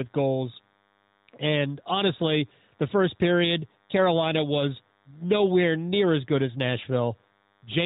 with goals. And honestly, the first period, Carolina was nowhere near as good as Nashville. James